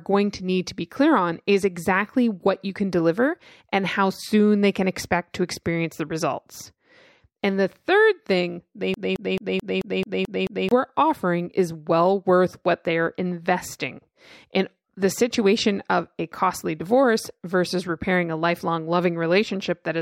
going to need to be clear on is exactly what you can deliver and how soon they can expect to experience the results. And the third thing they are offering is well worth what they are investing. In the situation of a costly divorce versus repairing a lifelong loving relationship that